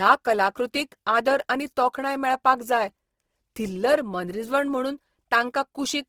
ह्या कलाकृतींक आदर आनी तोखणाय मेळपाक जाय, थिल्लर मनरिजवण म्हुणून तांकां कुशीक